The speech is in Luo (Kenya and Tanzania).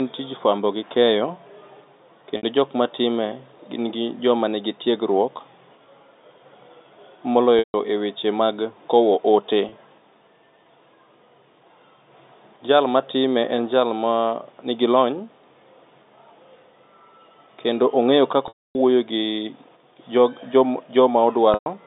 tij fuambo gi keyo, kendo jok matime gin joma nigi tiegruok moloyo to eweche mag kowo ote. Jal matime en jal manii lony kendo ong'eyo kaka owuoyo gi joma odwaro